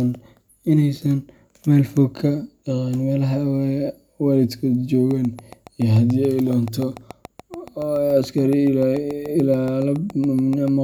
inaysan meel fog ka dhaqaaqin meelaha ay waalidkood joogaan, iyo in haddii ay lunto ay u tagto askari, ilaalo amni ama